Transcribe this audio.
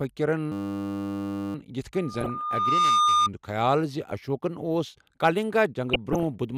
مٗفكِرن ،یتھ کٔنہِ زَن ایگرمونٹ، ہنٛد خیال زِ اشوکن اوس كالنگا جنگہٕ برونٛہہ بدٗھ